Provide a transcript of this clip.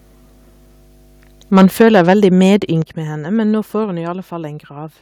Man føler veldig medynk med henne, men nå får hun i alle fall en grav.